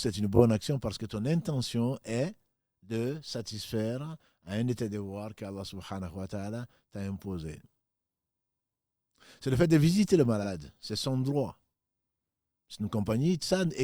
c'est une bonne action parce que ton intention est de satisfaire un de tes devoirs qu'Allah subhanahu wa ta'ala t'a imposé. C'est le fait de visiter le malade, c'est son droit. C'est une compagnie, ça